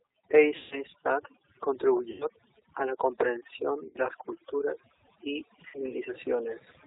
Eisenstadt contribuyó a la comprensión las culturas y civilizaciones.